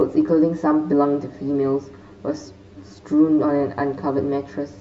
clothes including some belong to females were strewn on an uncovered mattress